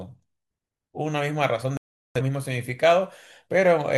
una misma razón de mismo significado, pero